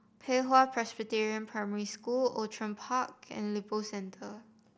Pei Hwa Presbyterian Primary School Outram Park and Lippo Centre